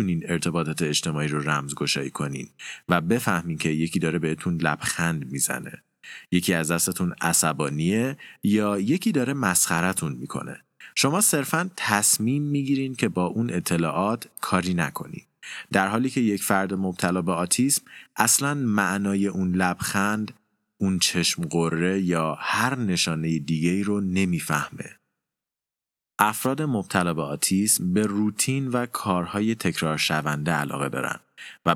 ارتباطات اجتماعی رو رمزگشایی کنین و بفهمین که یکی داره بهتون لبخند میزنه یکی از دستتون عصبانیه یا یکی داره مسخرتون میکنه شما صرفا تصمیم میگیرین که با اون اطلاعات کاری نکنین در حالی که یک فرد مبتلا به آتیسم اصلا معنای اون لبخند اون چشم قره یا هر نشانه دیگه ای رو نمیفهمه. افراد مبتلا به آتیسم به روتین و کارهای تکرار شونده علاقه دارن و